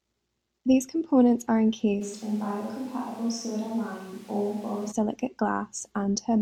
These components are encased in biocompatible soda lime or borosilicate glass and